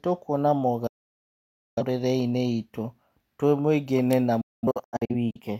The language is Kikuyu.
tũkuona mogarũrũku mĩtũrĩre-inĩ itũ twĩ mũingĩ-inĩ na mũndũ arĩ wĩke.